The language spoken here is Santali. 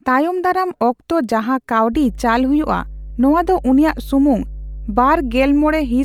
ᱛᱟᱭᱚᱢᱫᱟᱨᱟᱢ ᱚᱠᱛᱚ ᱡᱟᱦᱟ ᱠᱟᱹᱣᱰᱤ ᱪᱟᱞ ᱦᱩᱭᱩᱜᱼᱟ, ᱱᱚᱣᱟᱫᱚ ᱩᱱᱤᱭᱟᱜ ᱥᱩᱢᱩᱝ ᱵᱟᱨᱼᱜᱮᱞᱢᱚᱬᱮ ᱦᱤᱸᱥ